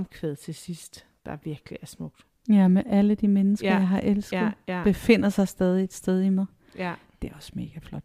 omkvæd til sidst, der virkelig er smukt. Ja, med alle de mennesker, ja. jeg har elsket, ja, ja. befinder sig stadig et sted i mig. Ja. Det er også mega flot.